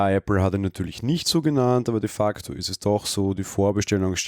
Apple hat ihn natürlich nicht so genannt, aber de facto ist es doch so. Die Vorbestellung